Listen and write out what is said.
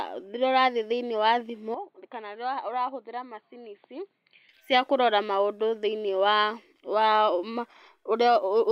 rĩrĩa, ũrathiĩ thĩinĩ wa thimũ kana rĩrĩa ũrahũthĩra macini ici cia kũrora maũndũ thĩinĩ wa wa ũrĩa